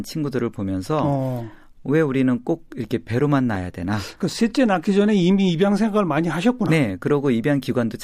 친구들을 보면서 어. 왜 우리는 꼭 이렇게 배로만 낳아야 되나? 그 셋째 낳기 전에 이미 입양 생각을 많이 하셨구나. 네, 그러고 입양 기관도